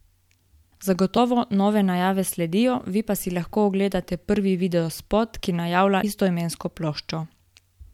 Zagotovo nove najave sledijo, vi pa si lahko ogledate prvi videospot, ki najavlja istoimensko ploščo!